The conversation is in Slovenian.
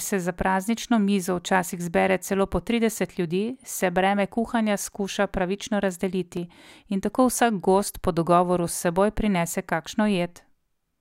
se za praznično mizo včasih zbere celo po trideset ljudi, se breme kuhanja skuša pravično razdeliti, in tako vsak gost po dogovoru s seboj prinese kakšno jed.